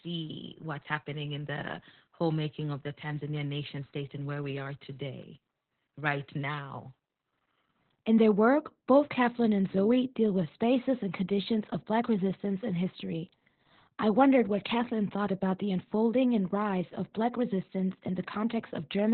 see what's happening in the whole making of the Tanzanian nation state and where we are today, right now. In their work, both Kathleen and Zoe deal with spaces and conditions of Black resistance in history. I wondered what Kathleen thought about the unfolding and rise of Black resistance in the context of German